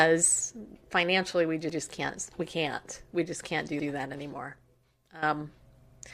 because financially we just can't we can't we just can't do that anymore um,